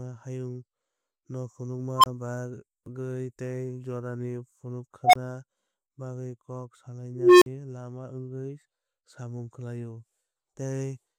hayungno phunukna bagwi tei jorano phunukna bagwi kók salainani lama wngwi samung khlaio. Tei